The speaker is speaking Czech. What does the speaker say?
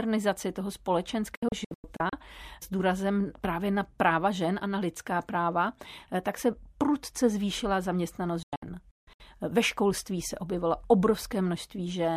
modernizaci toho společenského života s důrazem právě na práva žen a na lidská práva, eh, tak se prudce zvýšila zaměstnanost žen. Ve školství se objevilo obrovské množství žen,